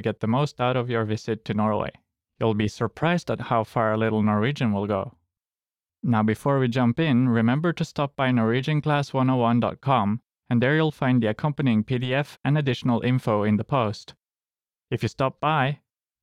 get the most out of your visit to Norway. You'll be surprised at how far a little Norwegian will go. Now, before we jump in, remember to stop by NorwegianClass101.com, and there you'll find the accompanying PDF and additional info in the post. If you stop by,